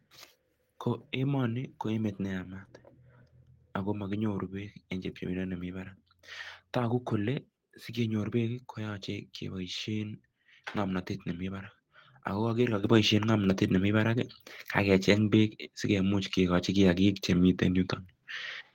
ko emoni ko emet ne yamat ako mokinyoru beek en chepchepindo nemii barak togu kole sikenyor beek koyoche keboishen ngomnotet nemiten barak ago kokere kakiboishen ngomnotet nemi barak ii kagecheng beek sikimuch kigochi kiyakiik chemiten yuton